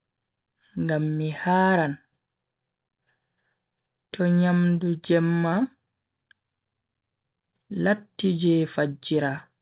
ngam mi haaran. to nyamdu jemma latti je fajjira